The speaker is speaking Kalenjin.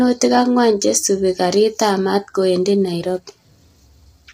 angwan chesupe karit ap maat kowendi nairobi